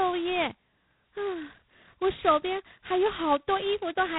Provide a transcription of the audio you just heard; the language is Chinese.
耶！啊，我手边还有好多衣服都还